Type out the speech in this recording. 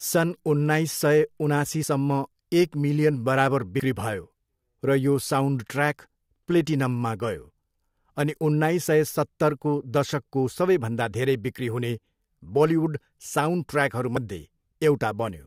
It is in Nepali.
सन् उन्नाइस सय उनासीसम्म एक मिलियन बराबर बिक्री भयो र यो साउन्डट्र्याक प्लेटिनममा गयो, अनि उन्नाइस सय सत्तरको दशकको सबैभन्दा धेरै बिक्री हुने बलिउड साउन्डट्र्याकहरूमध्ये एउटा बन्यो।